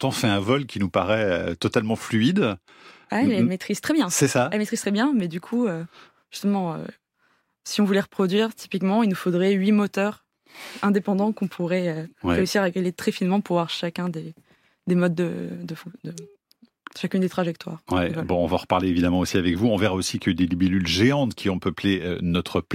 fait un vol qui nous paraît euh, totalement fluide. Ah elle, maîtrise très bien. C'est ça. Elle maîtrise très bien, mais du coup, euh, justement, si on voulait reproduire, typiquement, il nous faudrait huit moteurs indépendants qu'on pourrait réussir à régler très finement pour avoir chacun des, modes de chacune des trajectoires. Bon, on va reparler évidemment aussi avec vous. On verra aussi que des libellules géantes qui ont peuplé euh, notre